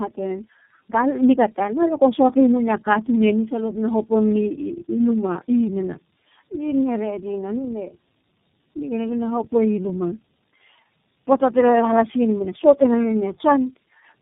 hatenen. ga eniga talana. lu go suatei nonei a katun eni salutena hoopuwemeni lumma. inana. inane ready na. nigane ginahopueye luma. poata te lalasyen mena suatena nonei a tson.